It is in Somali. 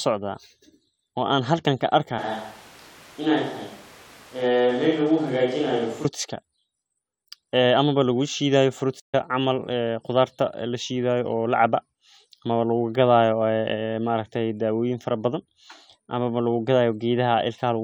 socda, oo aan halkan ka arkayaa, inay tahay, ah, meeli u hagaajiyo fruits ka, ah, ama ba lagu shiidaayo fruits ka. Amma qodarta la shiidayo oo lacaba, ama lagu gadaayo, ah, ma arki daawooyin farabadan. Ama looga gadaayo geedaha ilka lugu